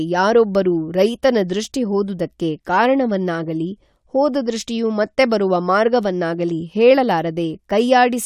ಯಾರೊಬ್ಬರೂ ರೈತನ ದೃಷ್ಟಿ ಹೋದುದಕ್ಕೇ ಕಾರಣವನ್ನಾಗಲೀ ಹೋದ ದೃಷ್ಟಿಯು ಮತ್ತೆ ಬರುವ ಮಾರ್ಗವನ್ನಾಗಲೀ ಹೇಳಲಾರದೆ ಕೈಯಾಡಿಸಿ